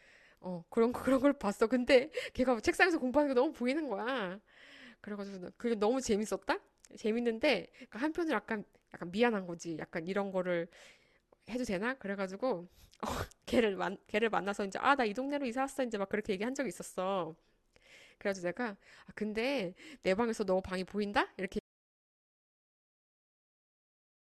어, 그런 거, 그런 걸 봤어. 근데 걔가 책상에서 공부하는 게 너무 보이는 거야. 그래가지고 나- 그게 너무 재밌었다? 재밌는데 그러니까 한편으로 약간 약간 미안한 거지. 약간 이런 거를 해도 되나? 그래가지고 걔를 만 걔를 만나서 이제 아, 나 이 동네로 이사 왔어. 이제 막 그렇게 얘기한 적이 있었어. 그래가지고 내가 아 근데 내 방에서 너 방이 보인다? 이렇게